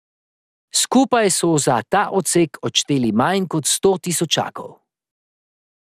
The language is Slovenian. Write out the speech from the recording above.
Skupaj so za ta odsek odšteli manj kot sto tisočakov.